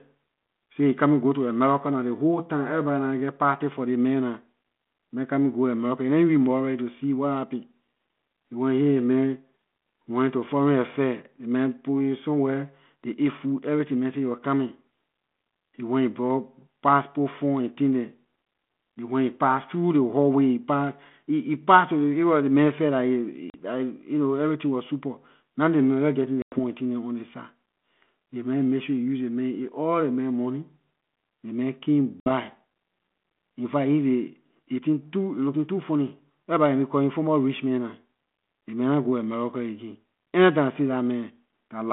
say he coming go to america nah ley whole town everybody nah geh party for ley man nah ley man coming go america he nah even reach monrovia yet to see what happen he went he and his man went to foreign affair ley man put him somewhere they ate food everything ley man he wor coming he went he brought passport form and tin dem they went he pass through ley hallway he pass- he pass to ley area ley felt dah you know everything wor super not knowing ley man wor geh getting ley form and tin dem on ley side ley man make sure he use ley man he ate all ley man money ley man came back infact he's dey ley tin looking too ley tin too funny every body can call him former rich man nah ley man nah go america again anytime I see dah man dah